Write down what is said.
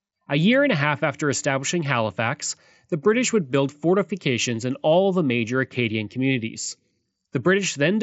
A year and a half after establishing Halifax, the British would build fortifications in all the major Acadian communities. The British then